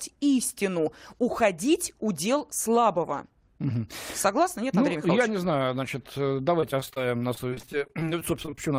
истину, уходить у дел слабого. Согласна, нет, Андрей ну, Михайлович? Я не знаю, значит, давайте оставим на совести. Собственно, почему на